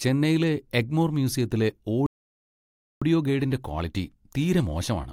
ചെന്നൈയിലെ എഗ്മോർ മ്യൂസിയത്തിലെ ഓഡിയോ ഗൈഡിന്റെ ക്വാളിറ്റി തീരെ മോശമാണ്.